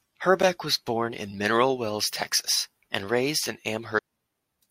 Herbeck was born in Mineral Wells, Texas, and raised in Amherst,